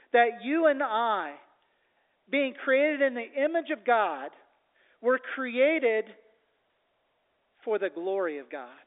that you and I, being created in the image of God, were created for the glory of God.